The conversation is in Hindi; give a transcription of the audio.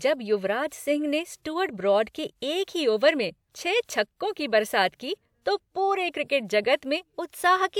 जब युवराज सिंह ने स्टुअर्ट ब्रॉड के एक ही ओवर में छह छक्कों की बरसात की, तो पूरे क्रिकेट जगत में उत्साह की